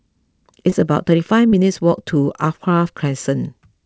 it's about thirty five minutes' walk to Alkaff Crescent